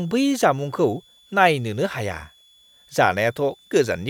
बै जामुंखौ नायनोनो हाया, जानायाथ' गोजाननि